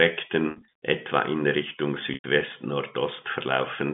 etwa in Richtung Südwest-Nordost verlaufenden